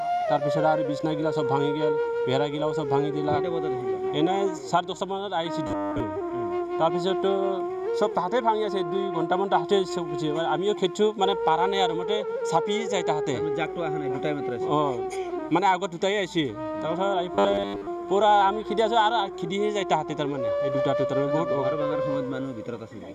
তাৰপিছত আৰু বিচনাগিলা চব ভাঙি গ'ল বেৰাগিলাও চব ভাঙি দিলাক এনেই চাৰে দহটামানত আহিছে দুটাটো তাৰপিছতো চব তাহাঁতে ভাঙি আছে দুই ঘণ্টামান তাহাঁতে চব গুচি যাব আমিও খেতিটো মানে পাৰা নাই আৰু মতে চাপি যায় তাহাঁতে জাকটো অহা নাই দুটাই মাত্ৰ অঁ মানে আগত দুটাই আহিছে তাৰপিছত এইফালে পুৰা আমি খেদি আছোঁ আৰু খেদিহে যায় তাহাঁতে তাৰমানে এই দুটাটো তাৰমানে বহুত ঘৰ ভাঙাৰ সময়ত মানুহ ভিতৰত আছিল